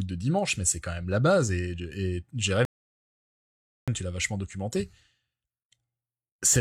de dimanche, mais c'est quand même la base. Et, et Jérém, tu l'as vachement documenté. C'est